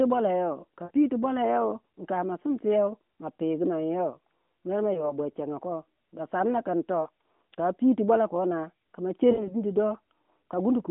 bwala you, ka piti bwala you in ka ma simseu ma pigu ma yoh mer ma bwechenga ko, ba samna kin toh kama piti bwala ko na kama cheni dindido ka gundu ko